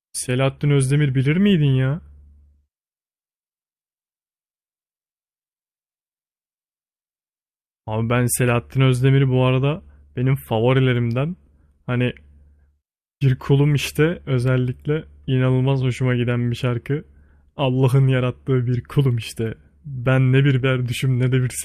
Selahattin Özdemir bilir miydin ya? Abi ben Selahattin Özdemir'i bu arada benim favorilerimden hani bir kulum işte özellikle inanılmaz hoşuma giden bir şarkı. Allah'ın yarattığı bir kulum işte. Ben ne bir berduşum ne de bir